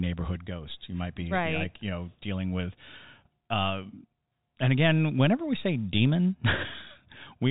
neighborhood ghost. You might be right. like you know dealing with. Uh, and again, whenever we say demon, we